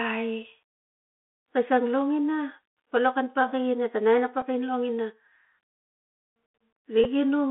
kasang longina polokan pagi ina tang enapagi longina na inum